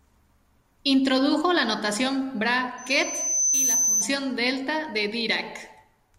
Introdujo la notación bra-ket y la función delta de Dirac.